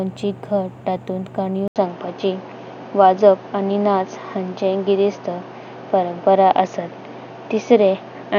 वंशजा गत। आसुन तातून्ता काणायो सांगपाची, वाजप आनी नाचा हांची गीरेस्ता परम्परा आसा।